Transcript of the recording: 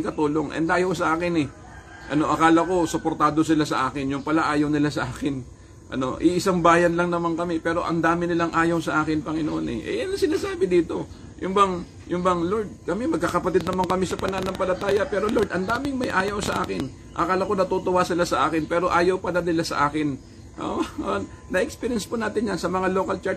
katulong. And ayaw sa akin eh. Ano, akala ko suportado sila sa akin. Yung pala ayaw nila sa akin. Ano, iisang bayan lang naman kami pero ang dami nilang ayaw sa akin Panginoon eh. Eh ang sinasabi dito. Yung bang, yung bang, Lord, kami magkakapatid naman kami sa pananampalataya, pero Lord, ang daming may ayaw sa akin. Akala ko natutuwa sila sa akin, pero ayaw pala nila sa akin. Oh, oh, na-experience po natin yan sa mga local churches